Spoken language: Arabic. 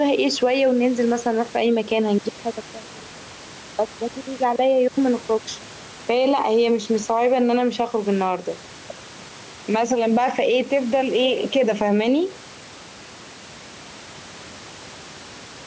ايه شوية وننزل مثلا نروح في اي مكان هنجيب حاجة بتاعتي بس ممكن يجي عليا يوم ما نخرجش فهي لا هي مش مستوعبة ان انا مش هخرج النهاردة مثلا بقى فايه تفضل ايه كده فاهماني